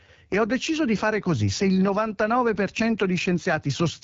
e ho deciso di fare così. Se il 99% di scienziati sostiene